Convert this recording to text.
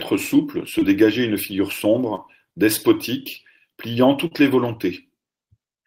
souple se dégageait une figure sombre, despotique, pliant toutes les volontés.